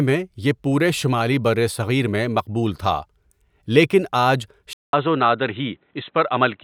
میں یہ پورے شمالی برصغیر میں مقبول تھا، لیکن آج شاذ و نادر ہی اس پر عمل